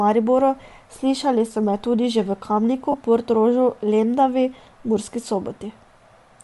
Mariboru, slišali so me tudi že v Kamniku, Portorožu, Lendavi, Murski Soboti...